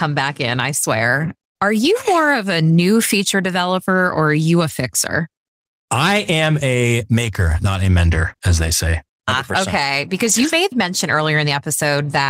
come back in. I swear. Are you more of a new feature developer or are you a fixer? I am a maker, not a mender, as they say. Uh, okay. Because you made mention earlier in the episode